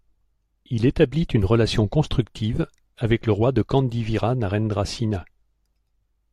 Il établit une relation constructive avec le roi de Kandy Vira Narendra Sinha.